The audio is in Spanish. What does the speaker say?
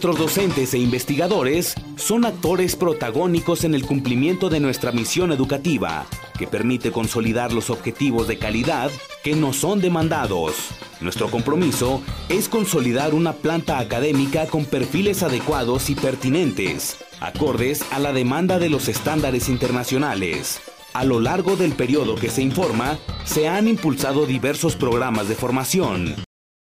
docentes e investigadores son actores protagónicos en el cumplimiento de nuestra misión educativa, que permite consolidar los objetivos de calidad que nos son demandados. Nuestro compromiso es consolidar una planta académica con perfiles adecuados y pertinentes, acordes a la demanda de los estándares internacionales. A lo largo del periodo que se informa, se han impulsado diversos programas de formación,